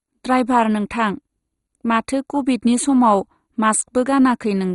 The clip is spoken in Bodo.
द्रायभार नोंथां! माथो क'भिदनि समाव मास्कबो गानाखै